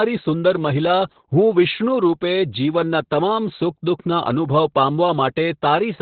મારી સુંદર મહિલા, હું વિષ્ણુ રૂપે, જીવનના તમામ સુખ દુઃખના અનુભવ પામવા માટે તારી